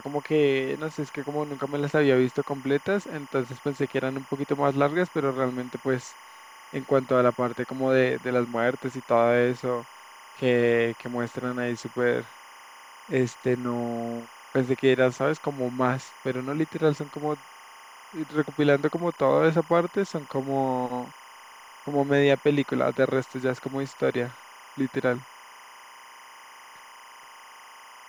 como que, no sé, es que como nunca me las había visto completas, entonces pensé que eran un poquito más largas, pero realmente pues en cuanto a la parte como de, de las muertes y todo eso que, que muestran ahí súper, este, no, pensé que era, ¿sabes? Como más, pero no literal, son como, eh, recopilando como toda esa parte, son como, como media película, de resto ya es como historia, literal.